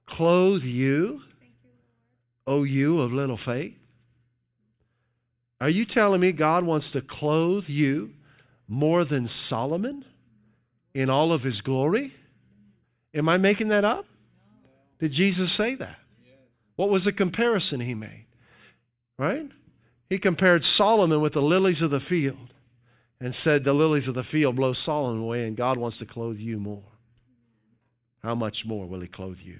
clothe you, O you of little faith? Are you telling me God wants to clothe you more than Solomon in all of his glory? Am I making that up? Did Jesus say that? What was the comparison he made? Right? He compared Solomon with the lilies of the field and said, The lilies of the field blow Solomon away, and God wants to clothe you more. How much more will he clothe you?